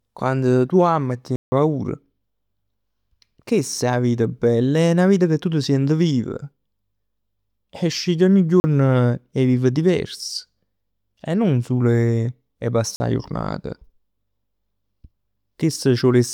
Quann tu ami e tien paur. Chest è 'a vita bell. È 'na vita ca tu t' sient vivo e scegli ogni juorn 'e vive diverso e nun sulo 'e passà 'a jurnata. Chest c' vuless